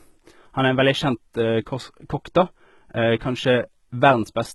Han er en veldig kjent kos kokk, da, kanskje verdens beste.